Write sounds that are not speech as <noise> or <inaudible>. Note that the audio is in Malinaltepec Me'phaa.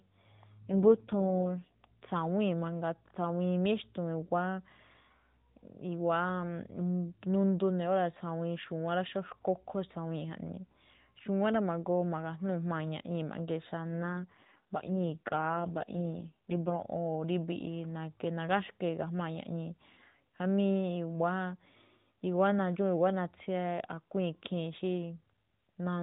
I̱mbrúthun tsa̱wíi̱n mangaa, tsa̱wi̱i̱n míxtu̱u̱n i̱wa̱á, <hesitation> i̱wa̱á nundu ne̱, óra̱ tsa̱wi̱i̱n xu̱wán xó xkókho tsa̱wi̱i̱n jaꞌnii. Xu̱wán rá, magoo ma̱ga̱jnúu̱ jmáa̱ ña̱ꞌñii̱ ma̱ꞌgee̱ xanáá, mbaꞌñii̱ ga̱á, mbaꞌñii̱ rí mbroꞌon o rí mbiꞌi <noise> na̱ke̱e̱ nagáxkee̱ ga̱jmáa̱ ña̱ꞌñii̱. Jamí i̱wa̱á, i̱wa̱á nadxuun, iwa̱á natse a̱kuíi̱n ikhii̱n xí, nandoo